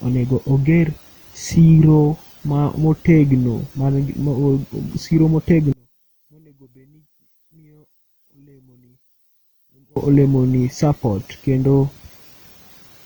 onego oger siro ma motegno, manigi, siro motegno monegobedni miyo olemoni sapot. Kendo